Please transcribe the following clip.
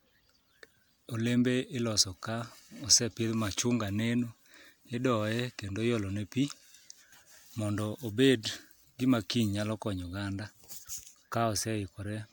Olembe iloso ka osepidh machunga neno, idoye kendo iolone pi mondo obed gima kiny nyalo konyo oganda ka oseikore